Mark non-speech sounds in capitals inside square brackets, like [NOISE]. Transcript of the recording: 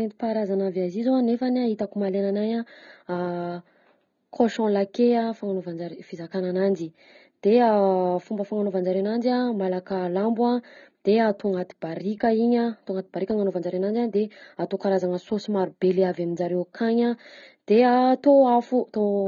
nentim-paharazana avy Azia zao nefany a hitako mahaliana anahy a: [HESITATION] cochon laqué fagnanaovan'jare fizakana ananjy; de [HESITATION] fomba fagnanaovan'jareo ananjy a malaka lambo a de atao agnaty barika igny a, atao agnaty barika agnanaovan'jare ananjy a, de atao karazagna saosy marobe le avy amin'jareo akagny a, de atao afo atao